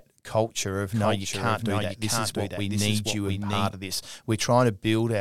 culture of no, you can't do that. This is what we need you and part of this. We're trying to build our